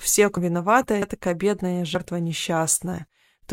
все кругом виноваты, а я такая бедная жертва несчастная. То